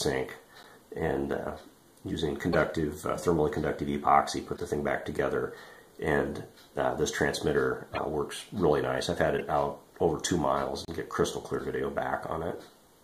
heatsink, and uh, using conductive, uh, thermally conductive epoxy, put the thing back together. And this transmitter works really nice. I've had it out over two miles and get crystal clear video back on it.